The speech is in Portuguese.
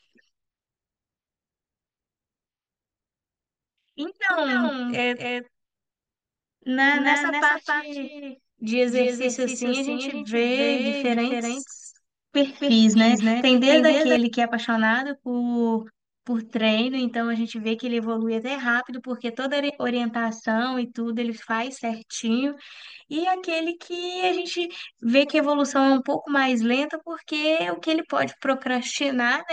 Então, é, na- nessa parte de exercício, assim, a gente vê diferentes. perfis, né? Tem desde aquele que é apaixonado por, por treino, então a gente vê que ele evolui até rápido, porque toda ori- orientação e tudo ele faz certinho. E aquele que a gente vê que a evolução é um pouco mais lenta, porque o que ele pode procrastinar,